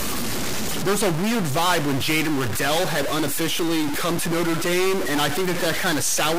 there's a weird vibe when Jaden Reddell had unofficially come to Notre Dame, and I think that that kind of soured